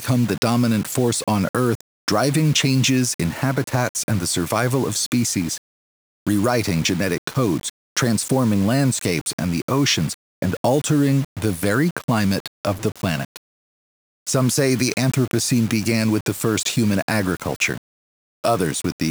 become the dominant force on Earth, driving changes in habitats and the survival of species, rewriting genetic codes, transforming landscapes and the oceans, and altering the very climate of the planet. Some say the Anthropocene began with the first human agriculture, others with the